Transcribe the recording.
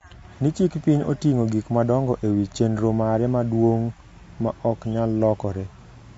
ni chik piny oting’o gik madongo e wi chenro mare maduong’ ma ok nyal lokore.